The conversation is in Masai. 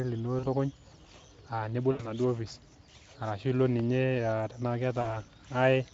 lino ake itukuny aa nibol enaduo opis, arashu ilo ninye arashu eata